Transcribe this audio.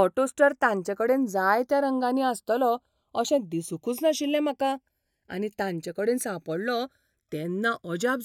toaster तांचेकडेन जायत्या रंगांनी आसतलो अशें दिसूंकुच नाशिल्लें म्हाका आनी तांचेकडेन सांपडलो तेन्ना अजाप